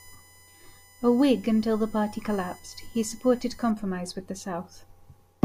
A Whig until the party collapsed, he supported compromise with the south.